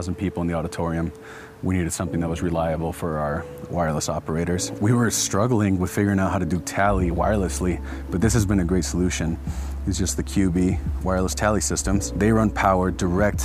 people in the auditorium. We needed something that was reliable for our wireless operators. We were struggling with figuring out how to do tally wirelessly, but this has been a great solution. It's just the QB wireless tally systems. They run power direct